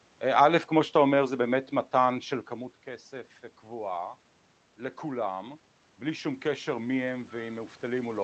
אה, א', כמו שאתה אומר, זה באמת מתן של כמות כסף קבועה לכולם, בלי שום קשר מי הם ואם מובטלים או לא